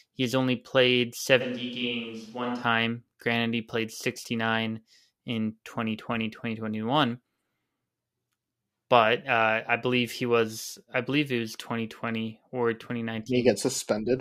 he's only played 70 games one time. Granted, he played 69 in 2020, 2021. But uh, I believe he was, I believe it was 2020 or 2019. He got suspended.